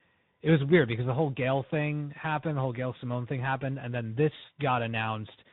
it was weird because the whole Gail thing happened, the whole Gail Simone thing happened, and then this got announced,